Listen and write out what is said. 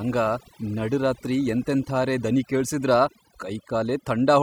ನಂಗ ನಡ್ ರಾತ್ರಿ ಎಂಥೆಂಥಾರೆ ದನಿ ಕೇಳ್ಸಿದ್ರ ಕೈಕಾಲೇ ಥಂಡಾ